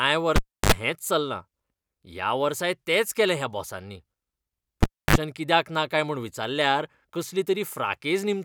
कांय वर्सां हेंच चल्लां. ह्या वर्साय तेंच केलें ह्या बॉसांनी. प्रमोशन कित्याक ना काय म्हूण विचाल्ल्यार कसलीं तरी फ्राकेझ निमतां